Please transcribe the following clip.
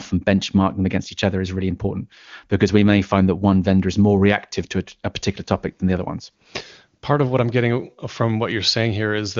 off and benchmark them against each other is really important because we may find that one vendor is more reactive to a, a, particular topic than the other ones. Part of what I'm getting from what you're saying here is